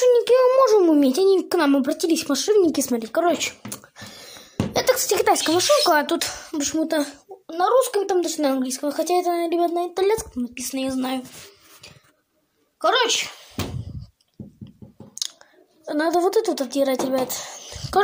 машинники можем уметь. Они к нам обратились, машинники, смотри. Короче, это, кстати, китайская машинка, а тут почему-то на русском, там даже на английском. Хотя это, ребят, на итальянском написано, я знаю. Короче, надо вот это вот оттирать, ребят.